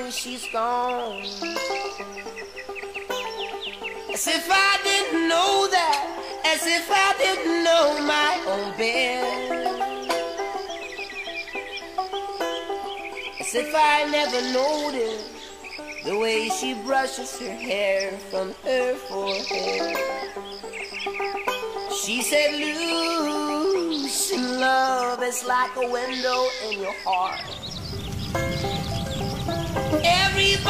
me she's gone. As if I didn't know that, as if I didn't know my own bed. As if I never noticed the way she brushes her hair from her forehead. She said, Losing love is like a window in your heart. Everybody